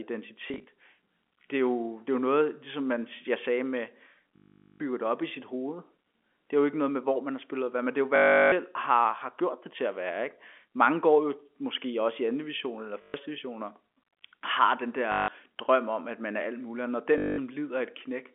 identitet, det er jo, det er jo noget, ligesom man, jeg sagde med, bygger det op i sit hoved, det er jo ikke noget med, hvor man har spillet hvad, men det er jo, hvad selv har, har gjort det til at være. Ikke? Mange går jo måske også i anden division eller første divisioner, har den der drøm om, at man er alt muligt. Når den ligesom lider et knæk,